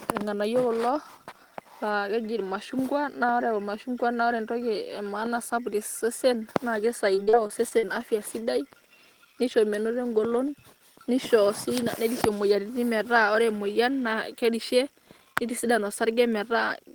irng'anayio kulo naa keji irmashung'wa, naa ore irmashung'wa naa ore entoki e maana sapuk to sesen naake isaidia osesen afya sidai, nisho menoto eng'olon, nisho sii nerishie imoyiaritin metaa ore emoyian naa kerishie, nitisidan osarge metaa